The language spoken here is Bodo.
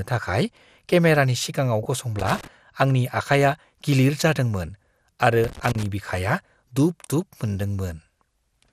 थाखाय केमेरानि सिगाङाव गसंब्ला आंनि आखाइया गिलिर जादोंमोन आरो आंनि बिखाया दुब-दुब मोनदोंमोन।